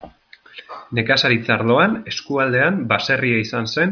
Nekazaritza arloan, eskualdean, baserria izan zen